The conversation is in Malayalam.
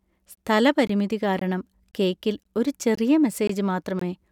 സ്ഥലപരിമിതി കാരണം കേക്കിൽ ഒരു ചെറിയ മെസ്സേജ് മാത്രമേ